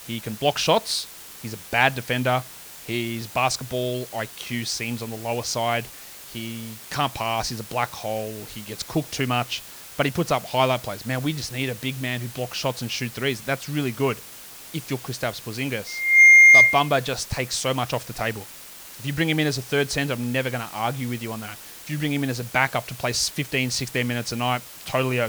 he can block shots, he's a bad defender. His basketball IQ seems on the lower side. He can't pass. He's a black hole. He gets cooked too much, but he puts up highlight plays. Man, we just need a big man who blocks shots and shoot threes. That's really good if you're Kristaps Porzingis. But Bamba just takes so much off the table. If you bring him in as a third center, I'm never going to argue with you on that. If you bring him in as a backup to play 15, 16 minutes a night, totally